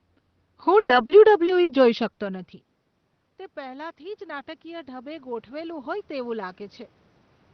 હું ડબ્લ્યુ.ડબ્લ્યુ.ઇ. જોઈ શકતો નથી. તે પહેલાંથી જ નાટકીય ઢબે ગોઠવેલું હોય તેવું લાગે છે.